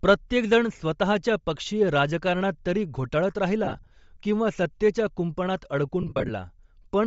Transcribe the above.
प्रत्येकजण स्वतःच्या पक्षीय राजकारणात तरी घोटाळत राहिला किंवा सत्तेच्या कुंपणात अडकून पडला, पण